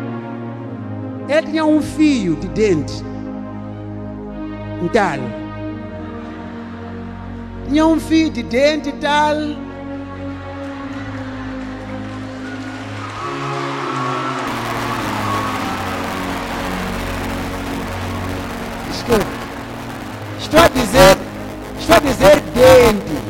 Ele tinha um fio de dente. Um talho fio de dente tal. It's good. Estou a dizer, estou a dizer dente.